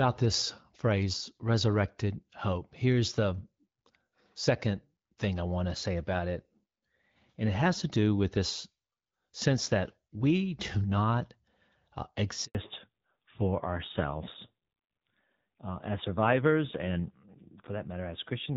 this phrase, resurrected hope, here's the second thing I want to say about it. And it has to do with this sense that we do not uh, exist for ourselves. Uh, as survivors, and for that matter, as Christian,